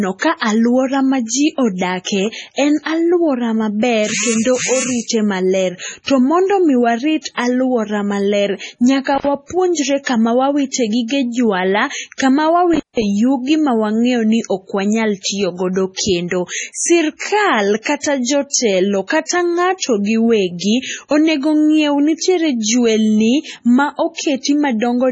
ka aluora majiodake, en aluora maber, kendo orite maler. To mondomi warit aluora maler, nyaka wapuonjre kama wawite gige juala, kama wawite yugi mawang'eyoni okwanyal tiyogodo kendo. Sirkal, kata jotelo, kata ng'ato gi wegi, onego ng'ieu nitiere jwendni maoketi madongo